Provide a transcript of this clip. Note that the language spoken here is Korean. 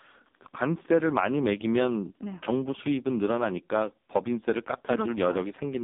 관세를 많이 매기면 네. 정부 수입은 늘어나니까 법인세를 깎아줄 그렇죠. 여력이